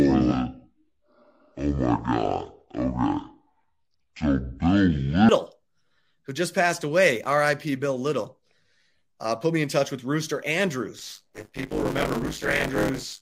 the? Oh my God. Okay. So Bill Little, who just passed away, R.I.P. Bill Little uh, put me in touch with Rooster Andrews. If people remember Rooster Andrews, you know, kicker at Texas,